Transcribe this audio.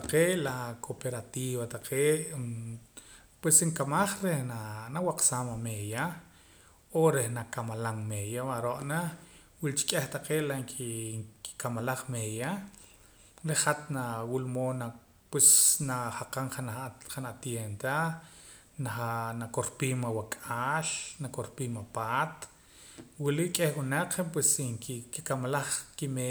taqee' la cooperativa taqee' pues nkamaj reh nanawaqsaam ameeya o reh nakamalam meeya va ro'na wila cha k'eh taqee' la nkiikamalaj meeya reh hat naa wila mood na pues najaqam janaj ati'eenta nanakorpiim awak'aal nakorpiim apaat wila k'eh winaq na pues kikamalaj kimeeya